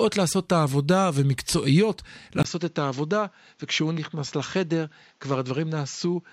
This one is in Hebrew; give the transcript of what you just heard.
לעשות את העבודה ומקצועיות לעשות את העבודה, וכשהוא נכנס לחדר, כבר הדברים נעשו,